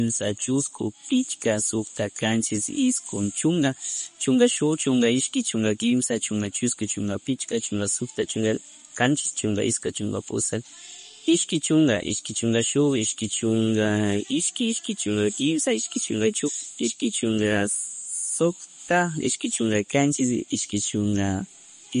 kimsha, chushku, pigka, sukta, kanchish, iskun, chunga, chunga shuk, chunga ishki, chunga quimsa, chunga chushku, chunga pickcha, chunga sukta, chunga kanchis, chunga isnhkun, chunga pushak, ishki chunga, ishki chunga shuk, ishki chunga ishki, ishki chunga quimsha, ishqui chunga chushku, ishqui chunga sukta, ishki chunga cnachish, inshki chunga